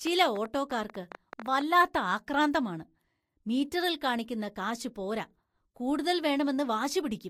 ചില ഓട്ടോക്കാര്‍ക്ക് വല്ലാത്ത ആക്രാന്തമാണ്, മീറ്ററില്‍ കാണിക്കുന്ന കാശ് പോര, കൂടുതല്‍ വേണമെന്ന് വാശിപിടിക്കും.